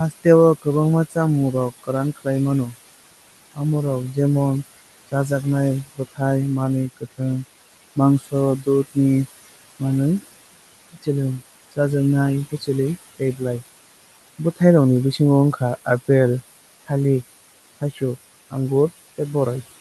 Hasteo kwbangma chamung rokno kwran khlai mano. Amoro jemon chajaknai bwthai mwkhwuitwng mangso dudh ni manwui maichwlam chajaknai bwchwlwui tei blai. Bwthairok ni bisingo wngkha apple thalik thaichuk angoor borrai.